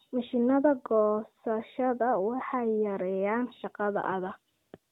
Mashiinnada goosashada waxay yareeyaan shaqada adag.